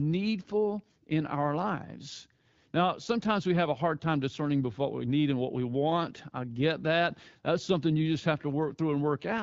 needful in our lives. Now, sometimes we have a hard time discerning what we need and what we want. I get that. That's something you just have to work through and work out.